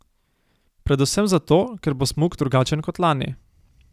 Predvsem zato, ker bo smuk drugačen kot lani.